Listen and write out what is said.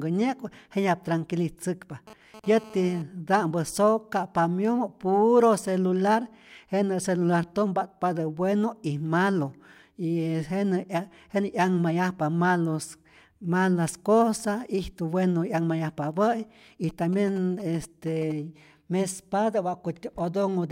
nu'mkänye'ku jenyap tranquilitzäkpa, yätita'mpä soka', pamyomo' puro celular, jenä' celulartojmä mpa'tpatä bueno y malo, y e jenä 'yanhmayajpa malos malas cosas, ijtu bueno 'yanhmayajpapä'i y tambien este mespatä wa'kutyä otonhu